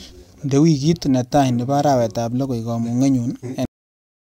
Inde wikit netai nebo arawetap loo koek kamung'enyu eng